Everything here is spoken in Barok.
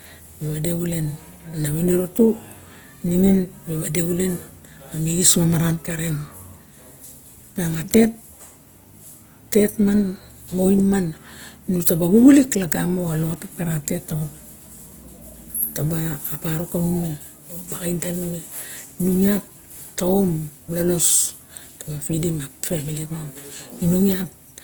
mi wade xulen ma niro tu ningin diwade xulen a xinis mamaran moxa ren opiang atet man oin man nutaba wuwulik laga mo xa loxotap ka ra tet tab tabo a barok kanung me o baxain tanung me nung iat ta om lolos ta ba pidim a pamili tung me o inung iat